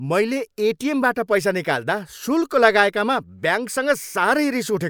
मैले एटिएमबाट पैसा निकाल्दा शुल्क लगाएकामा ब्याङ्कसँग साह्रै रिस